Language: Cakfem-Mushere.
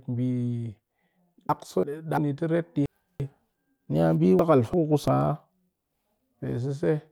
bi dak so ni te so ni ret di niya mbi ku niya ku sakal faa pe sese